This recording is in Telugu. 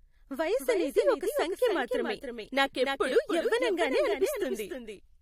వయసనేది ఒక సంఖ్య మాత్రమే. నాకెప్పుడూ యవ్వనంగానే అనిపిస్తుంది.